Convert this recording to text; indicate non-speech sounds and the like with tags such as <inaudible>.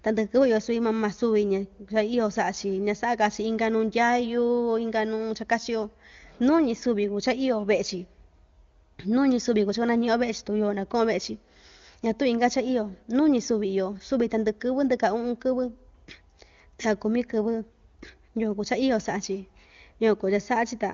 tandɨꞌɨ kɨvɨ iyo suvi maa maa suvi <unintelligible> ñasaꞌaka‑chi inka nuu ndyayu inka nuu cha kachi‑yo nuu‑ñi suvi kuu cha iyo veꞌe‑chi nuu‑ñi suvi kuu cha kuanañiꞌyo veꞌe‑chi tu yoo na kuꞌun‑yo veꞌe‑chi ñatuu inka cha iyo nuu‑ñi suvi iyo suvi tandɨꞌɨ kɨvɨ ndɨkaa uꞌun kɨvɨ ndɨka kumi kɨvɨ <hesitation> yukuan kuu cha iyo saꞌa‑chi yukuan kuu cha saꞌa‑chi ta